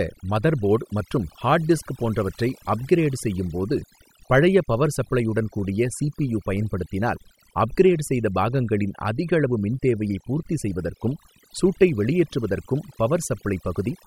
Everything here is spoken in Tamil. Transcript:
மதர்போர்ட் மற்றும் ஹார்ட் டிஸ்க் போன்றவற்றை அப்கிரேட் செய்யும் போது பழைய பவர் சப்ளையுடன் கூடிய சி பி யூ பயன்படுத்தினால் அப்கிரேட் செய்த பாகங்களின் அதிகளவு மின் தேவையை பூர்த்தி செய்வதற்கும் சூட்டை வெளியேற்றுவதற்கும் பவர் சப்ளை பகுதி